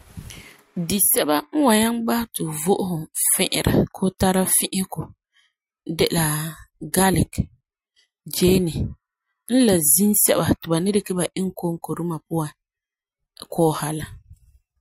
Disɛba n wan nyaŋɛ basɛ ti fu vo'osum fi'ira koo tara fi'isegɔ de la galiki, geeni, n la zim sɛba ti ba ni dikɛ ba iŋɛ konko duma puan koosa la.